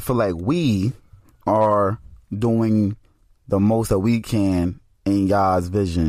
feel like we are doing the most that we can in Yah's vision